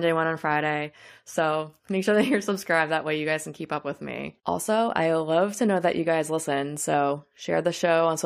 one on Friday. So make sure that you're subscribed. That way you guys can keep up with me. Also, I love to know that you guys listen. So share the show on